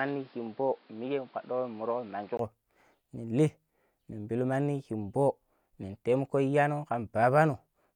nani shin foi mije kwadugo murgo manjugo nin lee nin pilu mani shin foi nin temiko iyano kan babano